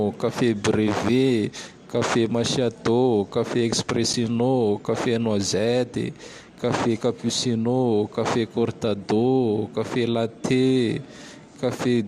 café brevi, café machiatô, café expressinô, café noazety, café capuccinô, café kôrtadô, café laté, café